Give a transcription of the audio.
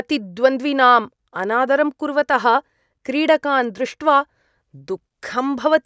प्रतिद्वन्द्विनाम् अनादरं कुर्वतः क्रीडकान् दृष्ट्वा दुःखं भवति।